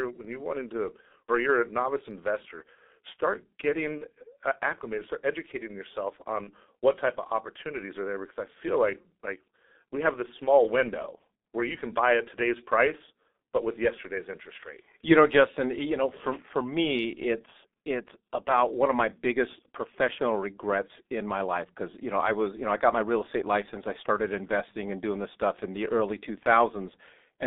you're when you're wanting to or you're a novice investor, start getting uh, acclimated, start educating yourself on what type of opportunities are there because I feel like like we have this small window where you can buy at today's price but with yesterday's interest rate. You know, Justin, you know, for for me it's it's about one of my biggest professional regrets in my life because you know I was you know I got my real estate license I started investing and doing this stuff in the early 2000s and